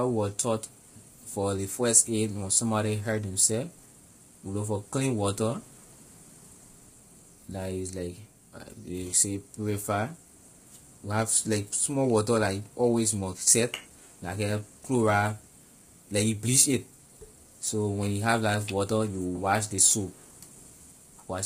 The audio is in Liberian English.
we were taught for ley first aid when somebody hurt themself, you look for clean water la is like ley say purify like small water la you always must help la get chloride like you bleech it so when you have la water you wash ley sore wash